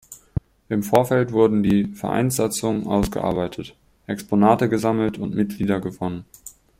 Im Vorfeld wurden die Vereinssatzung ausgearbeitet, Exponate gesammelt und Mitglieder gewonnen.